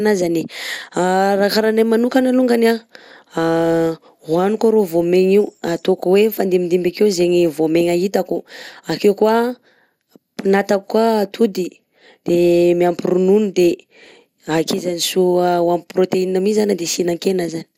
azany e, raha kara anay manokana alongany an hoaniko arao vaomegna io ataoko hoe mifandimbindimby akeo zegny vaomegna hitako, akeo koà pitanatako koà atody de miampy ronono de akezany tsy ho ho ampy protéine mi zaho na de tsy ihinan-kena.